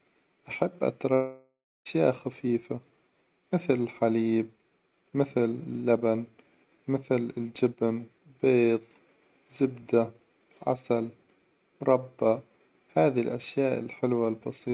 أحب أتريق أشياء خفيفة مثل الحليب، مثل اللبن، مثل الجبن، بيظ ، زبدة، عسل، مربى هذي الأشياء الحلوة البسيطة،